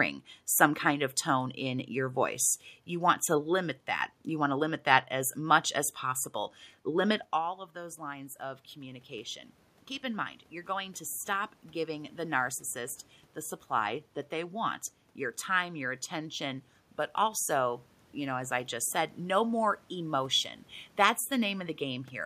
some kind of tone in your voice. You want to limit that. You want to limit that as much as possible. Limit all of those lines of communication. Keep in mind, you're going to stop giving the narcissist the supply that they want your time, your attention, but also you know, as I just said, no more emotion. That's the name of the game here.